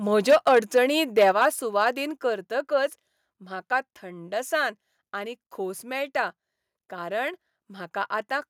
म्हज्यो अडचणी देवा सुवादीन करतकच म्हाका थंडसाण आनी खोस मेळटा कारण म्हाका आतां